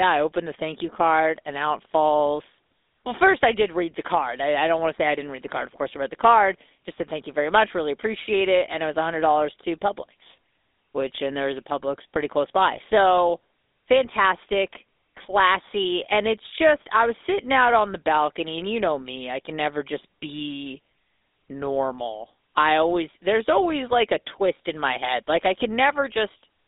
yeah, I open the thank you card and out falls well, first, I did read the card. I, I don't want to say I didn't read the card. Of course, I read the card. Just said thank you very much. Really appreciate it. And it was $100 to Publix, which, and there is a Publix pretty close by. So fantastic, classy. And it's just, I was sitting out on the balcony, and you know me, I can never just be normal. I always, there's always like a twist in my head. Like I can never just,